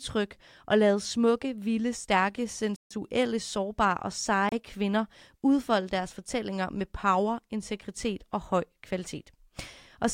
udtryk og lade smukke, vilde, stærke, sensuelle, sårbare og seje kvinder udfolde deres fortællinger med power, integritet og høj kvalitet. Og